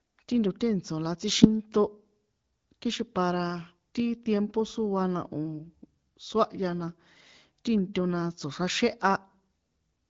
ti ntotènt- so na tsꞌixinto kixin para ti tiempo sóa na o sóahya na ti nto na tso̱xraxéha,